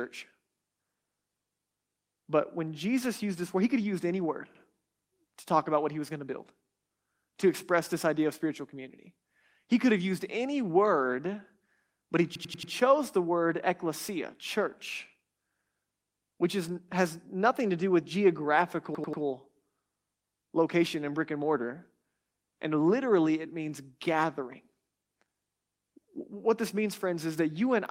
church, but when Jesus used this word, he could have used any word to talk about what he was going to build, to express this idea of spiritual community. He could have used any word, but he chose the word ecclesia, church, which is, has nothing to do with geographical location and brick and mortar. And literally, it means gathering. What this means, friends, is that you and